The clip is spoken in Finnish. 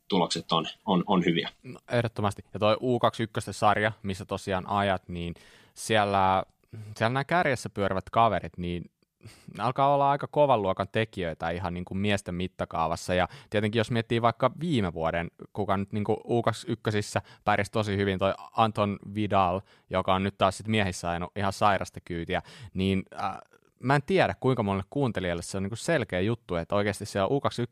tulokset on, on, on hyviä. No, ehdottomasti. Ja toi U21-sarja, missä tosiaan ajat, niin siellä, siellä nämä kärjessä pyörivät kaverit, niin alkaa olla aika kovan luokan tekijöitä ihan niin kuin miesten mittakaavassa. Ja tietenkin jos miettii vaikka viime vuoden, kuka nyt niin u ykkösissä pärjäsi tosi hyvin, toi Anton Vidal, joka on nyt taas sitten miehissä ajanut ihan sairasta kyytiä, niin äh, mä en tiedä kuinka monelle kuuntelijalle se on niin kuin selkeä juttu, että oikeasti siellä U21